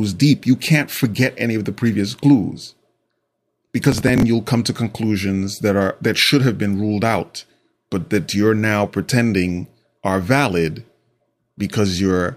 deep, you can't forget any of the previous clues because then you'll come to conclusions that are that should have been ruled out, but that you're now pretending are valid because you're